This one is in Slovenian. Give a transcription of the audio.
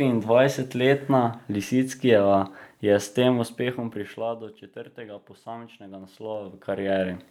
Štiriindvajsetletna Lisickijeva je s tem uspehom prišla do četrtega posamičnega naslova v karieri.